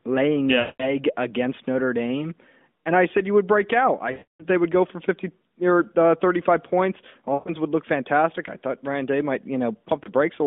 laying yeah. egg against Notre Dame. And I said you would break out. I they would go for 50 or uh, 35 points. Offense would look fantastic. I thought Ryan Day might, you know, pump brakes a